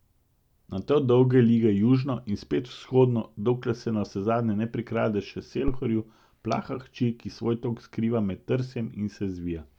Nato dolge lige južno in spet vzhodno, dokler se navsezadnje ne prikrade še Selhoru, Plaha hči, ki svoj tok skriva med trsjem in se zvija.